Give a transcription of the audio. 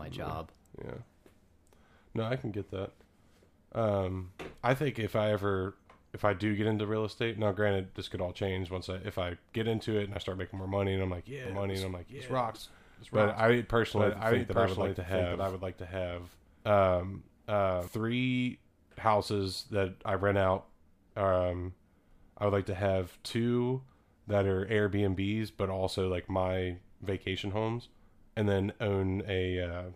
my mm-hmm. job. yeah. No, I can get that. Um, I think if I ever, if I do get into real estate, now granted, this could all change once I, if I get into it and I start making more money and I'm like, yeah, this, this rocks. But I personally think that I would like to have, um, three houses that I rent out. Um, I would like to have two that are Airbnbs, but also like my vacation homes, and then own a uh,